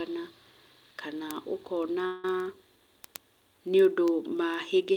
kana ũkona nĩ ũndũ mahĩngĩcanirie